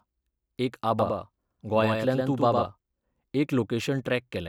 एक आबा, गोंयांतल्यान तूं बाबा, एक लोकेशन ट्रॅक केलें.